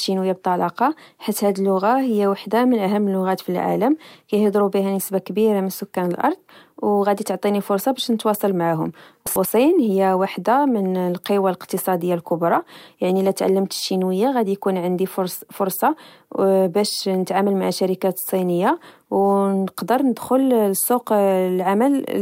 بالشينوية بطلاقة حيت هاد اللغة هي واحدة من أهم اللغات فالعالم، كيهضروا بها نسبة كبيرة من سكان الأرض وغدا تعطيني فرص باش نتواصل معاهم. و الصين هي واحدة من القوى الاقتصادية الكبرى، يعني إلا تعلمت الشينوية غدي يكون عندي فرصة باش نتعامل مع الشركات الصينية أو نقدر ندخل لسوق لعمل